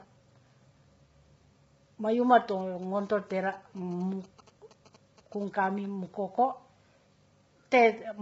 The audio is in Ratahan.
mayuma to ngonto tera mu kung kami mu koko te